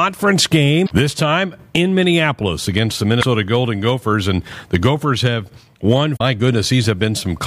conference game, this time in Minneapolis against the Minnesota Golden Gophers. And the Gophers have won my goodness, these have been some